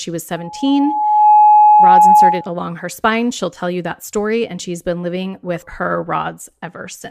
she was 17 rods inserted along her spine. She'll tell you that story, and she's been living with her rods ever